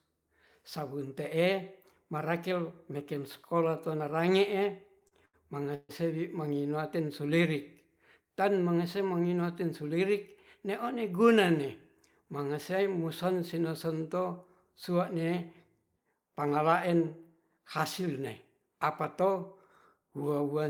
sawun te'e marakel meken sekolah tonarange'e mangase wi manginarten soleriktan mengese moginotin sulirik no oen gunane mangese muson sino sonto su'ane tangala'en hasil ne' aparto huwa-huwa